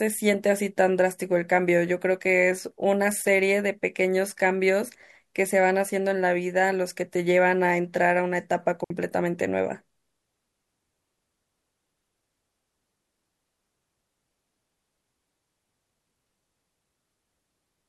siente así tan drástico el cambio. Yo creo que es una serie de pequeños cambios que se van haciendo en la vida los que te llevan a entrar a una etapa completamente nueva.